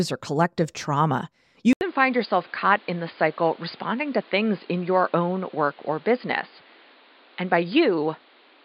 or collective trauma. You can find yourself caught in the cycle responding to things in your own work or business. And by you,